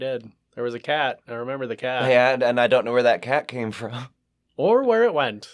did. There was a cat. I remember the cat. Yeah, and, I don't know where that cat came from. Or where it went.